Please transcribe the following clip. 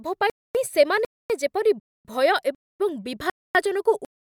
ପାଇଁ ସେମାନେ ଯେପରି ଭୟ ଏବଂ ବିଭାଜନକୁ